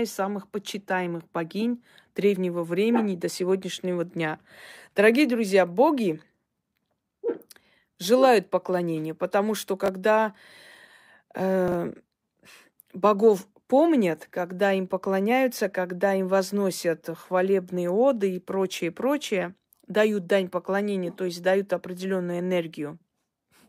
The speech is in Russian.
из самых почитаемых богинь древнего времени до сегодняшнего дня. Дорогие друзья, боги желают поклонения, потому что когда э, богов помнят, когда им поклоняются, когда им возносят хвалебные оды и прочее, прочее, дают дань поклонения, то есть дают определенную энергию,